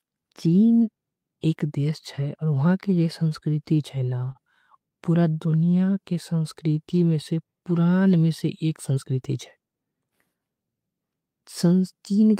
चीन एक देश होय वहां के जे संस्कृति हे न पूरा दुनिया के संस्कृति। में से एक हे चीन